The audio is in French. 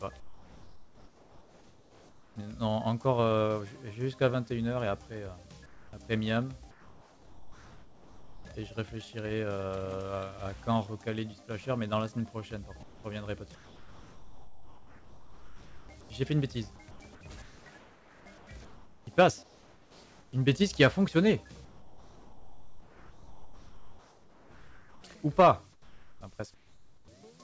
pas. non, encore euh, jusqu'à 21h et après, euh, après Miam. Et je réfléchirai euh, à, quand recaler du splasher, mais dans la semaine prochaine par contre. Je reviendrai pas dessus ce soir. J'ai fait une bêtise. Il passe une bêtise qui a fonctionné. Ou pas. Enfin, presque.